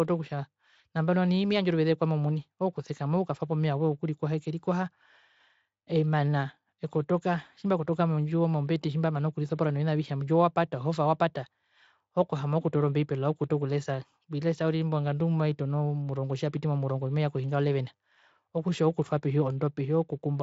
okutja nambano nai meyandja oruveze kwami omwini. Ookusekama ookukatwapo omeva woye wokurikoha, ekerikoha, emana, ekotoka. Tjimbakotoka, mondjiwo mombete tjimbamana okurisopora novina avihe, ondjiwo wapata, ohofa wapata, ookuhaama, ookutoora o mbeipela ookuuta okulesa. Mbilesa uriri mbo ngandu tjimaitono omurongo, tjiyapiti momurongo tjimaiya kohinga yo levena, okutja ookutwa pehi ondo pehi, ookukumba,